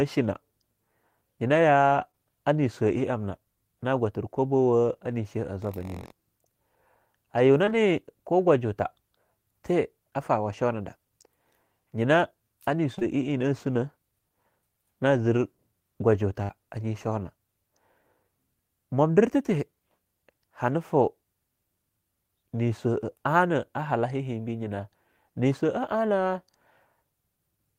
shinah nyenah ya'a ne swa'a ee amna na gwatir kwabahwa a nisha'a zwab ba nyinah. A yu nanee ko gwajotha tee a fawa shoo da, nyina a ne swa'a eing na sunaha na zir gwajotha anyi shoo nah. Mumdirtha tee hana foo nee swa'a anah, ah halahha henbe nyina, nee swa'a ana